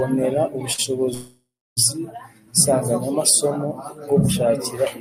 babonera ubushobozi nsanganyamasomo bwo gushakira